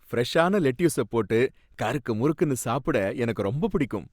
ஃப்ரெஷ்ஷான லெட்யூஸ போட்டு கருக்கு முறுக்குனு சாப்புட எனக்கு ரொம்ப பிடிக்கும்.